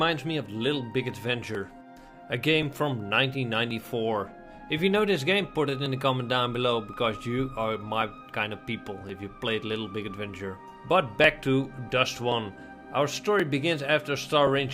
reminds me of Little Big Adventure, a game from 1994. If you know this game, put it in the comment down below because you are my kind of people if you played Little Big Adventure. But back to DUSTWUN. Our story begins after Star Ranger